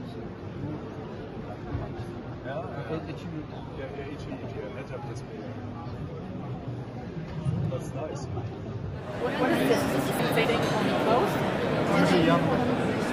Ja, ja, ja, HUD, yeah, head display. That's nice. what is this? Is this the same thing on the post? Usually,